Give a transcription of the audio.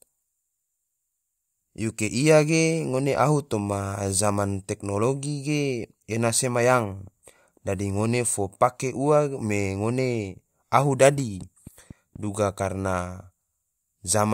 Yuke ia ge, ngone ahu toma zaman teknologi ge ena sema yang, dadi ngone fo pake ua me ngone ahu dadi, duga karna zaman